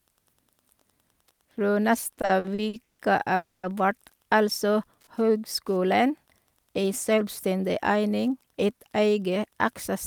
Frå neste veke av vert altså høgskulen ei sjølvstendig eining, eit eige